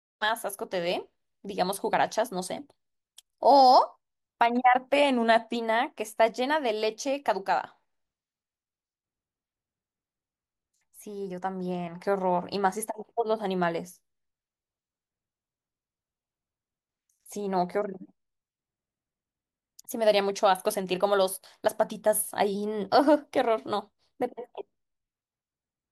más asco te dé, digamos cucarachas, no sé. O bañarte en una tina que está llena de leche caducada. Sí, yo también, qué horror. Y más si están todos los animales. Sí, no, qué horror. Sí, me daría mucho asco sentir como los, las patitas ahí. n- Ugh, qué horror, no. Me-